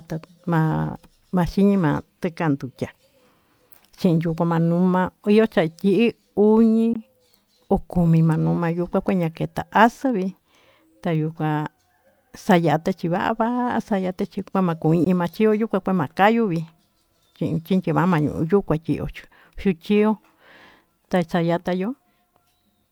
ma'a maxhiñi maté kanyukia, kiño kuu ma'a ñiuma yuu chanyi uñi o komi mayuma yuu ndoko naketa axuu vii nayuka xayate chí va'a va xayate chí makuinma, chió yuku makayu vii chin chinchi mama yuyu kuachió xuu chió tachaya tayo'ó